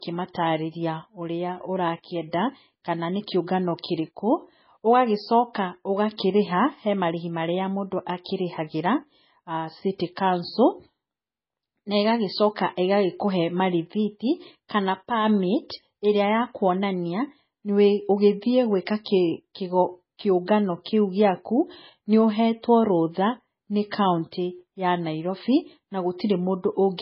ũgakĩmatarĩria ũrĩa ũrakĩenda kana nĩ kĩũngano kĩrĩkũ, ũgagĩcoka ũgakĩrĩha, he marĩhi marĩa mũndũ akĩrĩhagĩra [aah]city council, naĩgagĩcoka ĩgakũhe marĩthiti kana permit ĩrĩa yakwonania ũgĩthiĩ gwĩka kĩũngano kĩu gĩa ku nĩũhetwo rũtha nĩ kauntĩ ya Nairobi na gũtirĩ mũndũ